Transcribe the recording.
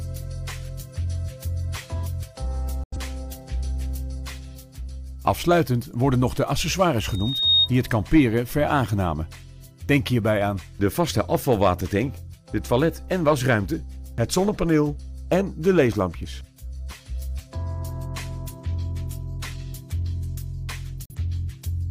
Afsluitend worden nog de accessoires genoemd die het kamperen veraangenamen. Denk hierbij aan de vaste afvalwatertank, de toilet- en wasruimte, het zonnepaneel en de leeslampjes.